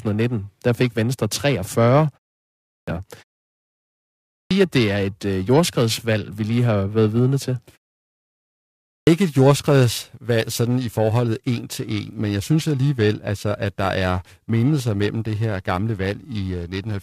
2019. Der fik Venstre 43 mandater. sige, at det er et jordskredsvalg, vi lige har været vidne til? ikke et jordskredsvalg sådan i forholdet en til en, men jeg synes alligevel, altså, at der er mindelser mellem det her gamle valg i